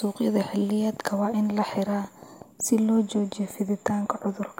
suuqyada xilliyeedka waa in la xiraa si loo joojiyo fiditaanka cudurka.